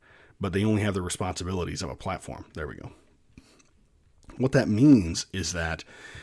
but they only have the responsibilities of a platform. There we go. What that means is that